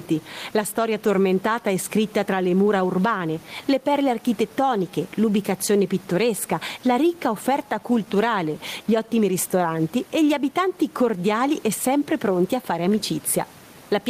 la storia tormentata e scritta tra le mura urbane, le perle architettoniche, l'ubicazione pittoresca, la ricca offerta culturale, gli ottimi ristoranti e gli abitanti cordiali e sempre pronti a fare amicizia. La